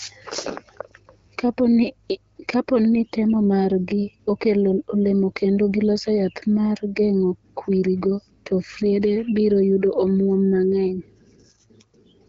Kapo ni temo margi okelo olemo kendo giloso yath mar geng’o kwirigo, to Friede biro yudo omuom mang’eny